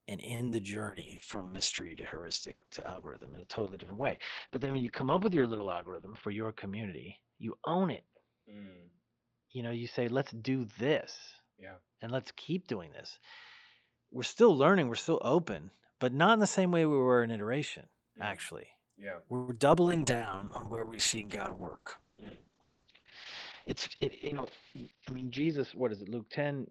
and in the journey from mystery to heuristic to algorithm in a totally different way. But then when you come up with your little algorithm for your community, you own it. Mm. You know, you say, let's do this. Yeah. And let's keep doing this. We're still learning, we're still open, but not in the same way we were in iteration, mm. actually. Yeah. We're doubling down on where we've seen God work. Mm. It's it you know, I mean, Jesus, what is it, Luke 10?